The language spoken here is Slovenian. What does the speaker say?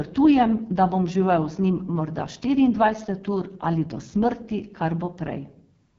Načrtujem, da bom živel z njim morda štiriindvajset ur ali do smrti, kar bo prej.